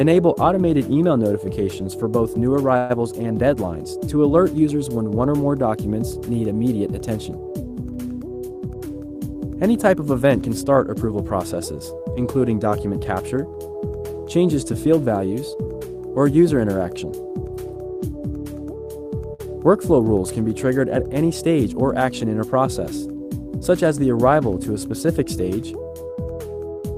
Enable automated email notifications for both new arrivals and deadlines to alert users when one or more documents need immediate attention. Any type of event can start approval processes, including document capture, changes to field values, or user interaction. Workflow rules can be triggered at any stage or action in a process, such as the arrival to a specific stage